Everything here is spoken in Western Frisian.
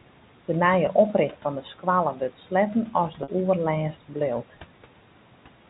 De nije oprit fan de skoalle wurdt sletten as de oerlêst bliuwt.